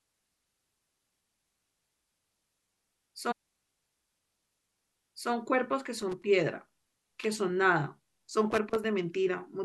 Son cuerpos que son piedra, que son nada, son cuerpos de mentira,